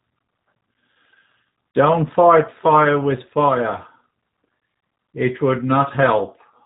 Don‘t fight fire with fire, it would not help.